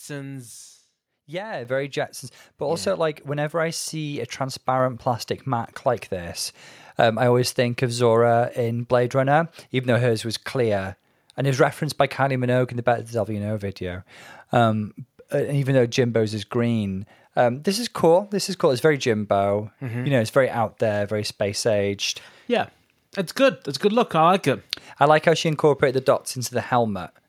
Jetsons. Yeah, very Jetsons. But also, yeah. like, whenever I see a transparent plastic Mac like this, um, I always think of Zhora in Blade Runner, even though hers was clear. And it was referenced by Kylie Minogue in the Better Del Vino video. Um, uh, even though Jimbo's is green, um, this is cool. This is cool. It's very Jimbo. Mm-hmm. You know, it's very out there, very space aged. Yeah, it's good. It's good look. I like it. I like how she incorporated the dots into the helmet